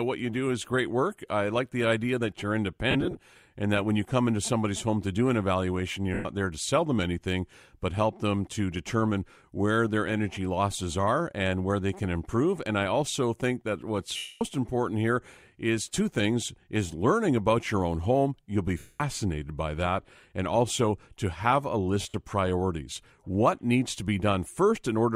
what you do is great work. I like the idea that you're independent and that when you come into somebody's home to do an evaluation, you're not there to sell them anything, but help them to determine where their energy losses are and where they can improve. And I also think that what's most important here is two things is learning about your own home. You'll be fascinated by that. And also to have a list of priorities. What needs to be done first in order